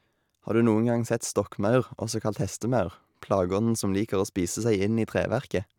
Har du noen gang sett stokkmaur, også kalt hestemaur, plageånden som liker å spise seg inn i treverket?